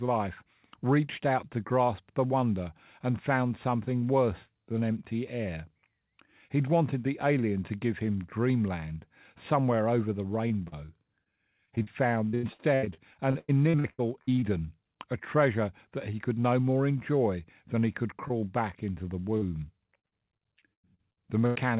life, reached out to grasp the wonder, and found something worse than empty air. He'd wanted the alien to give him dreamland, somewhere over the rainbow. He'd found instead an inimical Eden, a treasure that he could no more enjoy than he could crawl back into the womb. The mechanic